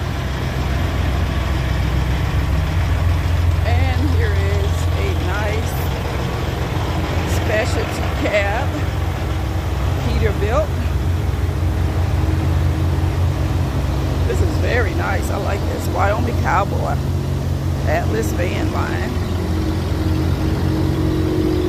cab, Peterbilt. This is very nice. I like this. Wyoming Cowboy Atlas Van Line.